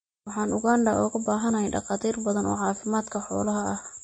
Waxaan Uganda uga baahanahay dhakhaatiir badan oo caafimaadka xoolaha ah.